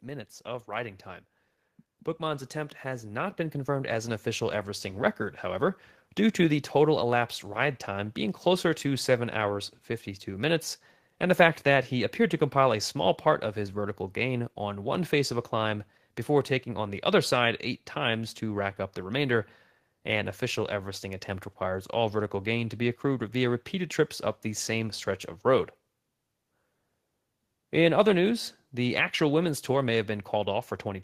minutes of riding time. Buchmann's attempt has not been confirmed as an official Everesting record, however, due to the total elapsed ride time being closer to 7 hours 52 minutes, and the fact that he appeared to compile a small part of his vertical gain on one face of a climb before taking on the other side eight times to rack up the remainder, an official Everesting attempt requires all vertical gain to be accrued via repeated trips up the same stretch of road. In other news, the actual women's tour may have been called off for